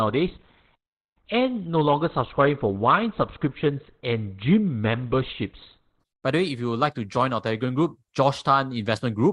nowadays and no longer subscribing for wine subscriptions and gym memberships. By the way, if you would like to join our Telegram group, Josh Tan Investment Group,